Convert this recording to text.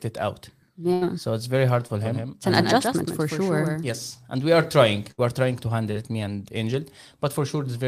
out. Yeah. So it's very hard for him. It's an and adjustment for sure. Yes. And we are trying. We are trying to handle it, me and Angel. But for sure, it's